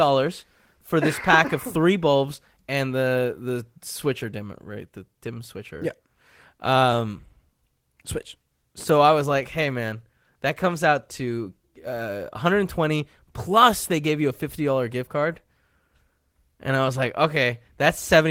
dollars for this pack of three bulbs and the the switcher dimmer, right the dim switcher. Yeah. Um, switch. So I was like, hey man, that comes out to uh, 120 plus they gave you a fifty dollar gift card. And I was like, okay, that's seventy